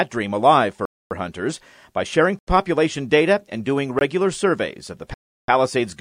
dream alive for hunters by sharing population data and doing regular surveys of the Palisades